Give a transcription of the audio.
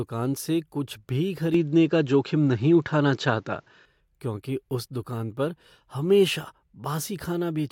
दुकान से कुछ भी खरीदने का जोखिम नहीं उठाना चाहता क्योंकि उस दुकान पर हमेशा बासी खाना बेचा